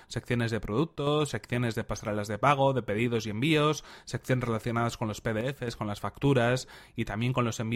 secciones de productos, secciones de pasarelas de pago, de pedidos y envíos, secciones relacionadas con los PDFs, con las facturas y también con los envíos